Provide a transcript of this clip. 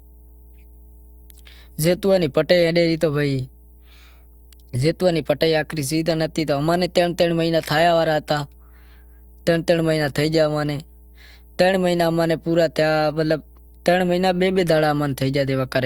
لنگڑو، سونارو ایوو مال جام ہتو باغ ماں، امیں سوناراں ری الگ پٹائی تھاتی سندھڑی نی الگ پٹائی تھاتی، چوسے نی الگ پٹائی تھاتی آن سنھڑی نی الگ تھاتی، ایوا نمونے الگ الگ پٹائی تھاتی، پانس سو کوئی ہات سو پیٹیوں مطلب ٹوٹل دہاڑی ماں بے گاڈیوں